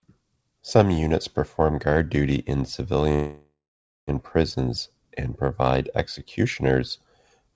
Some units perform guard duty in civilian prisons and provide executioners